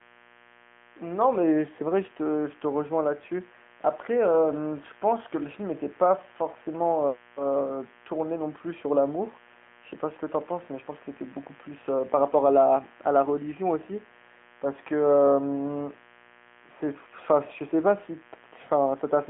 Non, mais c'est vrai, je te, je te rejoins là-dessus. Après, euh, je pense que le film n'était pas forcément euh, euh, tourné non plus sur l'amour. Je sais pas ce que t'en penses, mais je pense que c'était beaucoup plus euh, par rapport à la, à la religion aussi. Parce que euh, c'est, enfin, je sais pas si, t- enfin, ça t'a fait